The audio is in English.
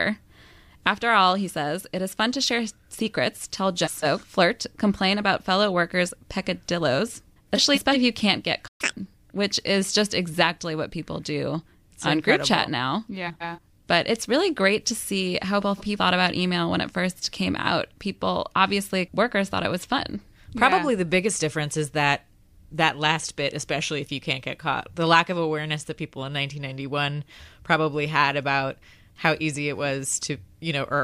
After all, he says, it is fun to share secrets, tell jokes, flirt, complain about fellow workers' peccadilloes, especially if you can't get caught, which is just exactly what people do it's on incredible. group chat now. Yeah. But it's really great to see how people thought about email when it first came out. People, obviously, workers thought it was fun. Probably yeah. the biggest difference is that that last bit, especially if you can't get caught. The lack of awareness that people in 1991 probably had about how easy it was to, you know, or